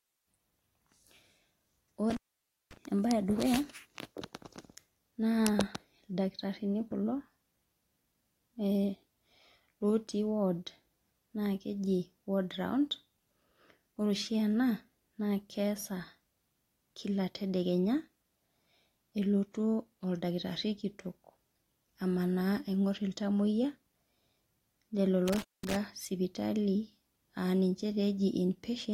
embae edukuya na ildakitarini kulo otii wod ore oshi ena na keasa kila tedekenya elotu oldakitari kitok alotu aingor ltamoyia lolo sipitali aninche eji impatient